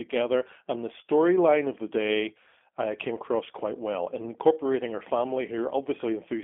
together, and the storyline of the day. Uh, came across quite well. Incorporating her family, who are obviously